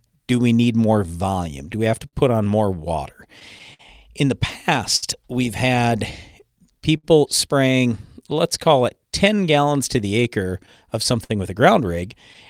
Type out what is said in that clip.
do we need more volume? Do we have to put on more water? In the past, we've had people spraying, let's call it 10 gallons to the acre of something with a ground rig,